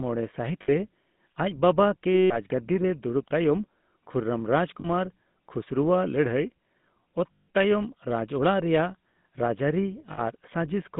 ᱢᱚᱲᱮ ᱥᱟᱹᱦᱤᱛ ᱨᱮ ᱟᱡ ᱵᱟᱵᱟ ᱠᱮ ᱡᱟᱡᱽᱜᱟᱹᱫᱤ ᱨᱮ ᱫᱩᱲᱩᱵ ᱛᱟᱭᱚᱢ, ᱠᱷᱩᱨᱨᱢ ᱨᱟᱡᱽᱠᱩᱢᱟᱨ ᱠᱷᱩᱥᱨᱚ ᱣᱟᱜ ᱞᱟᱹᱲᱦᱟᱹᱭ ᱚᱛᱟ ᱛᱟᱭᱚᱢ ᱨᱟᱡᱚᱲᱟᱜ ᱨᱮᱭᱟᱜ ᱨᱟᱡᱟᱹᱨᱤ ᱟᱨ ᱥᱟᱹᱡᱤᱥ